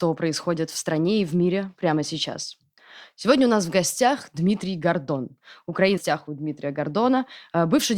происходит в стране и в мире прямо сейчас. Сегодня у нас в гостях Дмитрий Гордон, украинский гостях» у Дмитрия Гордона, э, бывший